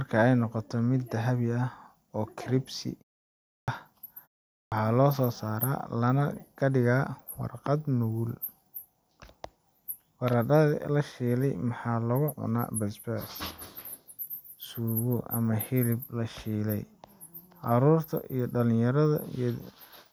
Marka ay noqoto mid dahabi ah oo crispy ah, waa la soo saaraa lana dhigaa warqad nugul. Barandhe la shiilay waxaa lagu cunaa basbaas, , suugo, ama hilib la shiilay. Carruurta, dhalinyarada,